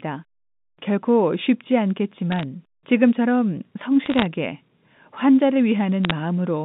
결코 쉽지 않겠지만 지금처럼 성실하게 환자를 위하는 마음으로